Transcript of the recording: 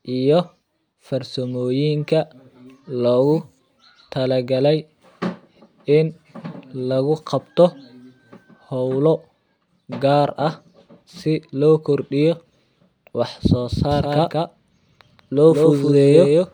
iyo farsamooyonka loogu tala galay in lagu qabto howlo gaar ah si loo kordiyo wax soo saarka loo fududeeyo